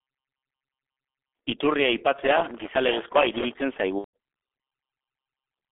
Iturria aipatzea, gizalegezkoa iruditzen zaigu.